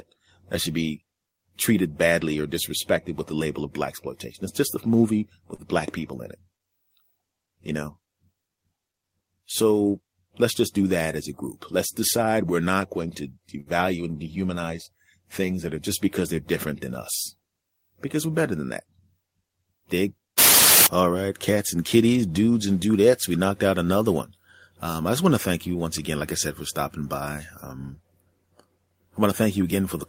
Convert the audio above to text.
that should be treated badly or disrespected with the label of black exploitation. It's just a movie with black people in it. You know? So Let's just do that as a group. Let's decide we're not going to devalue and dehumanize things that are just because they're different than us. Because we're better than that. Dig? Alright, cats and kitties, dudes and dudettes, we knocked out another one. Um, I just want to thank you once again, like I said, for stopping by. Um, I want to thank you again for the